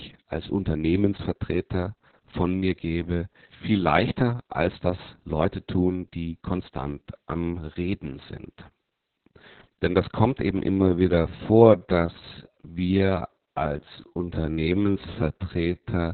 als Unternehmensvertreter von mir gebe, viel leichter, als das Leute tun, die konstant am Reden sind. Denn das kommt eben immer wieder vor, dass wir als Unternehmensvertreter